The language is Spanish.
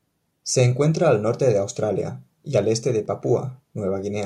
Se encuentra al norte de Australia y al este de Papúa Nueva Guinea.